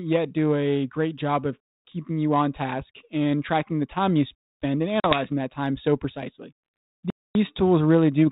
yet do a great job of keeping you on task and tracking the time you spend and analyzing that time so precisely. These tools really do